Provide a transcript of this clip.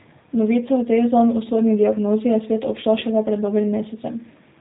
Novica o tej zanj usodni diagnozi je svet obšla šele pred dobrim mesecem.